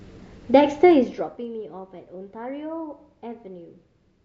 Dexter is dropping me off at Ontario Avenue